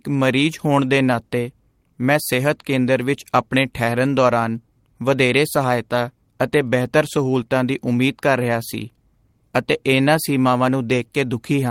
ਮਰੀਜ਼ ਹੋਣ ਦੇ ਨਾਤੇ, ਮੈਂ ਸਿਹਤ ਕੇਂਦਰ ਵਿੱਚ ਆਪਣੇ ਠਹਿਰਨ ਦੌਰਾਨ ਵਧੇਰੇ ਸਹਾਇਤਾ ਅਤੇ ਬਿਹਤਰ ਸਹੂਲਤਾਂ ਦੀ ਉਮੀਦ ਕਰ ਰਿਹਾ ਸੀ, ਅਤੇ ਇਹਨਾਂ ਸੀਮਾਵਾਂ ਨੂੰ ਦੇਖ ਕੇ ਦੁਖੀ